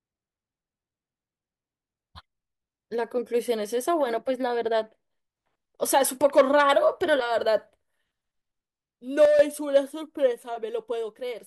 la conclusión es esa, bueno, pues la verdad, o sea, es un poco raro, pero la verdad. No es una sorpresa, me lo puedo creer.